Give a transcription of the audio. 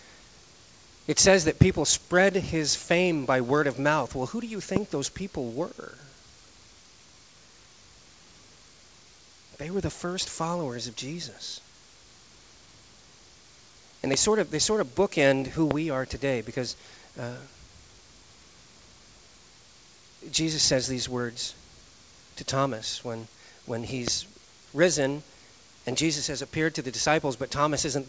It says that people spread his fame by word of mouth. Well, who do you think those people were? They were the first followers of Jesus. And they sort of, they sort of bookend who we are today because uh, Jesus says these words to Thomas when when he's risen and Jesus has appeared to the disciples, but Thomas isn't